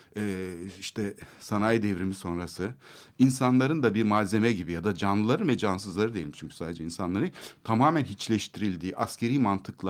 e, işte sanayi devrimi sonrası insanların da bir malzeme gibi ya da canlıları ve cansızları değilim çünkü sadece insanları tamamen hiçleştirildiği, askeri mantıklarla,